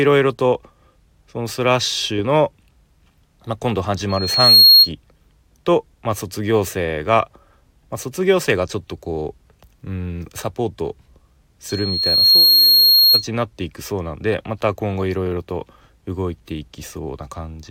ろいろとそのスラッシュの、まあ、今度始まる3期と、まあ、卒業生が、まあ、卒業生がちょっとこう、うん、サポートするみたいなそういう形になっていくそうなんでまた今後いろいろと動いていきそうな感じ